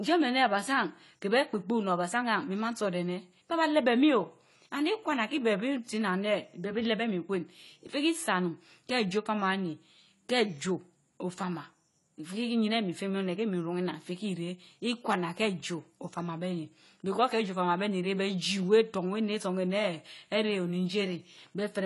jo mi eneh abaasan, keh beh kpukpu kor bafan ah min ba iso deneh? seh bah lehbeh mii o and ikwana kii beh bi ti nnaan neh, bey bii leb emii ikwin, ifiki isa onun keh mi neh keh mi ruun nnaan fii ki reh, ikwana keh jo ofama beh nii because keh jo ofama beh ni reh beh jii weh torn weh neh itson weh neh ereh oninjeh reh, beh fehreh